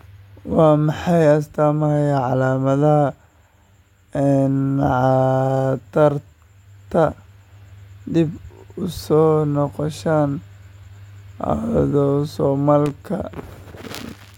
Waa maxay astaamaha iyo calamadaha cataract, dib u soo noqoshada autosomalka